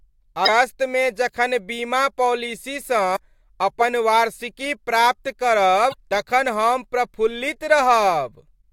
अगस्तमे जखन बीमा पॉलिसीसँ अपन वार्षिकी प्राप्त करब तखन हम प्रफुल्लित रहब।